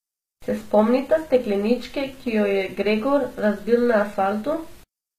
Se spomnita stekleničke, ki jo je Gregor razbil na asfaltu?